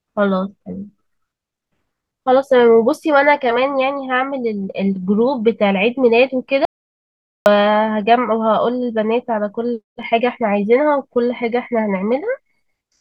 خلاص تمام خلاص تمام وبصي وانا كمان يعني هعمل ال- الجروب بتاع العيد ميلاد وكده وهجمع وهقول للبنات على كل حاجة احنا عايزينها وكل حاجة احنا هنعملها